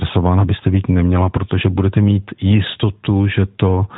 stresována byste být neměla, protože budete mít jistotu, že to